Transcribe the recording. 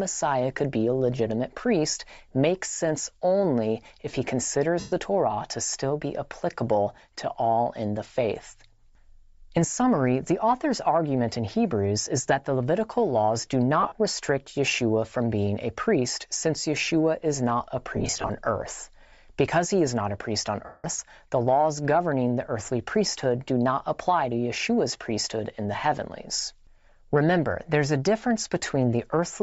Messiah could be a legitimate priest makes sense only if he considers the Torah to still be applicable to all in the faith. In summary, the author's argument in Hebrews is that the Levitical laws do not restrict Yeshua from being a priest, since Yeshua is not a priest on earth. Because he is not a priest on earth, the laws governing the earthly priesthood do not apply to Yeshua's priesthood in the heavenlies. Remember, there's a difference between the earthly